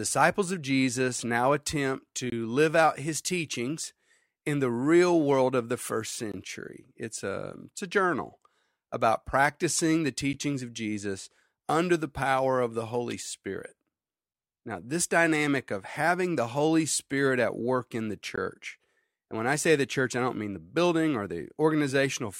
disciples of Jesus now attempt to live out his teachings in the real world of the first century. It's a, it's a journal about practicing the teachings of Jesus under the power of the Holy Spirit. Now, this dynamic of having the Holy Spirit at work in the church, and when I say the church, I don't mean the building or the organizational